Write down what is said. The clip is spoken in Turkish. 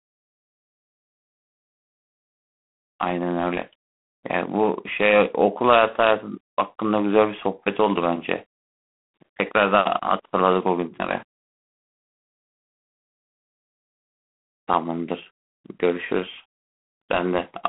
aynen öyle. Yani bu şey okul hayatı, hayatı hakkında güzel bir sohbet oldu bence. Tekrardan hatırladık o günleri. Tamamdır. Görüşürüz. Ben de